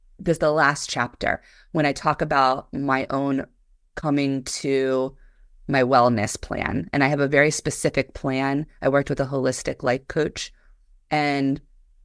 this, the last chapter, when I talk about my own coming to my wellness plan. And I have a very specific plan. I worked with a holistic life coach. And